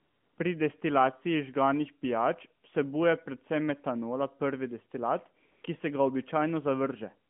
Pri destilaciji žganih pijač vsebuje precej metanola prvi destilat, ki se ga običajno zavrže.